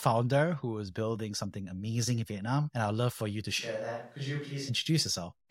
founder who is building something amazing in Vietnam, and I'd love for you to share that. Could you please introduce yourself?